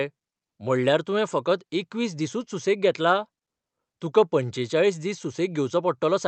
म्हळ्यार तुवें फकत एकवीस दिसूच सुसेग घेतला? तुका पंचेचाळीस दीस सुसेग घेवचो पडटलो,